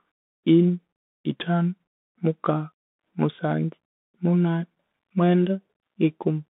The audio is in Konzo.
ini, ethanu, mukagha, musangyu, munani, mwenda, ikumi,